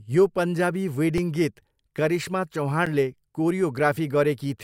यो पन्जाबी वेडिङ गीत करिश्मा चव्हाणले कोरियोग्राफी गरेकी